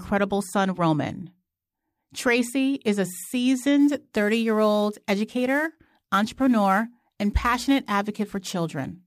incredible son, Roman. Tracey is a seasoned 30 year old educator, entrepreneur, and passionate advocate for children.